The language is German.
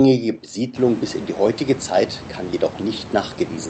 Besiedlung bis in heutige Zeit kann jedoch nicht nachgewiesen